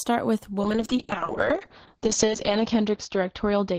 start with Woman of the Hour, this is Anna Kendrick's directorial